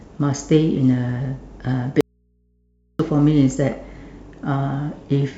must stay in a big for me is that uh if